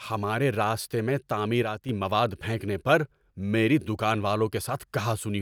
ہمار ے راستے میں تعمیراتی مواد پھینکنے پر میری دکان والوں کے ساتھ کہا سنی